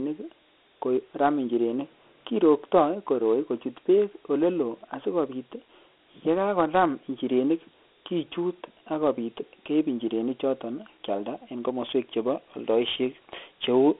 koram njirenik, kerokto koroi kochut beek ole loo asikobit ii, ye kagonam njirenik kichut ak kobit keib njirenik choto kyalda en komoswek chebo oldoishet cheu